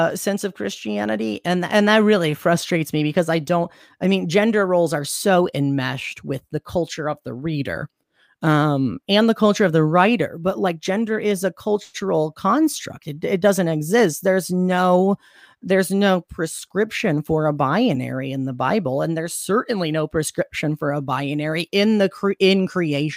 uh, sense of Christianity. And, and that really frustrates me because I don't, I mean, gender roles are so enmeshed with the culture of the reader um, and the culture of the writer. But like gender is a cultural construct, it, it doesn't exist. There's no there's no prescription for a binary in the Bible, and there's certainly no prescription for a binary in the cre- in creation.